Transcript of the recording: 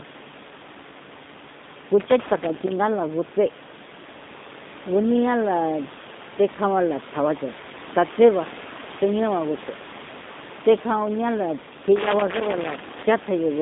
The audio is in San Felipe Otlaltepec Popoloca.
guchetha ka thinga la gutse guniala tjekja ba la tjagua cha thatse ba thuñe ba gutse tjekjao guniala tjia ba nchri bula cha tjege